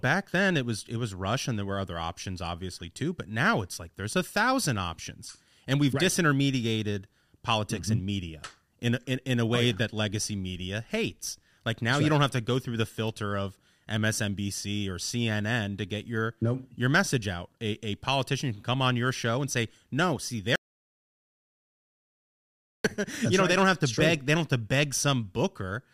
back then it was it was rush and there were other options obviously too, but now it's like there's a thousand options. And we've right. disintermediated politics mm-hmm. and media in, in in a way oh, yeah. that legacy media hates. Like now you don't have to go through the filter of MSNBC or CNN to get your nope. your message out. A, a politician can come on your show and say, "No, see, they're right. they don't have to That's beg. They don't have to beg some booker